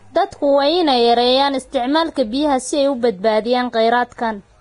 Dadku waa inay yareeyaan isticmaalka biyaha si ay u badbaadiyaan kheyraadkan.